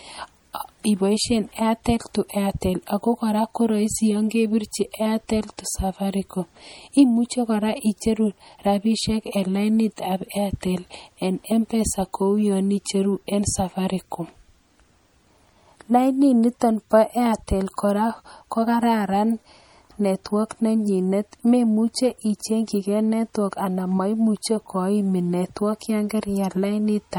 iboishien lainitab Airtel bokoi Airtel kora koroisi yon kebirchi kongeten Airtel akoi lainitab safarikom, Imuche kora icheruu rabisiek en lainitab Airtel en mpesa kouyon icheruu en safarikom. Laini nitok boo Airtel kora kokararan network nenyinet memuchi ichengchi gee network anan moimuche koimiin network yon kerial lainitab